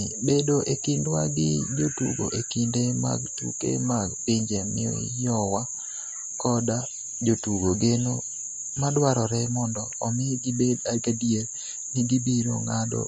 ni, "Bedo e kindwa gi jotugo e kinde mag tuke mag pinje miyowa koda jotugo geno madwarore mondo omi gibed gadier ni gibiro ng'ado